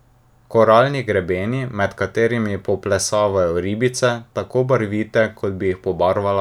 Koralni grebeni, med katerimi poplesavajo ribice, tako barvite, kot bi jih pobarvala